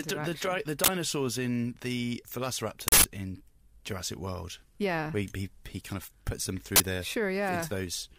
into the, di- the dinosaurs in the Velociraptors in Jurassic World. Yeah, he, he, he kind of puts them through their sure, yeah, into those